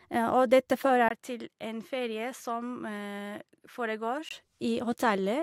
Og dette fører til en ferie som foregår i hotellet,